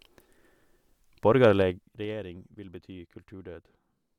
Borgarleg regjering vil bety kulturdød.